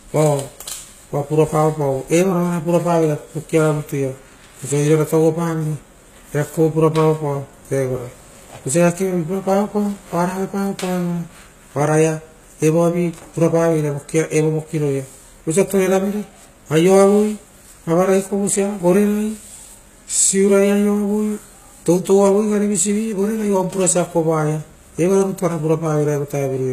vaio a purapaoepao vokiara ritaia vosia oirara tauvapavoi, eakerovo purapaoepao, vosia eakera purapaoepao oara auepaoepa evara, oaraia evoavi purapaopao evo vokiroia, vosia toreravere ra aioavoi vosia sisiura, aioaro, toutouavo garevisivi vorerai oavu purasia koroa evara rutu koroara oara pura pareira evo vokia